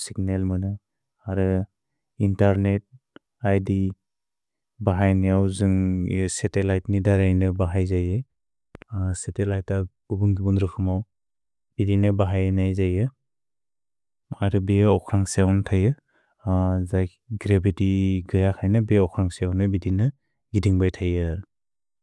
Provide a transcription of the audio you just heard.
Signal मन, अर internet इद् बहैन अव् जन्ग् सेतेलैत निदरे इन बहै जैअ। सेतेलैत गुबुन् गुबुन् रुकुम् मौ, इदिन बहै इन इजैअ। अर बेअ ओख्रन्ग्सेउ उन्थैअ। द्जै ग्रेबेति गय क्सैन बेअ ओख्रन्ग्सेउ न बिदिन गिदिन्बेइथैअ।